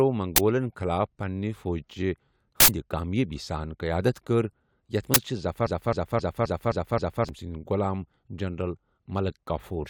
منگولَن خلاف پنِنہِ فوجِچہِ ہِنٛدِ کامیٲبی سان قیادت کٔرِ ، یتَھ منٛز چھِ ظفر أمۍ سٕنٛدۍ غۄلام جنرل ملک کافور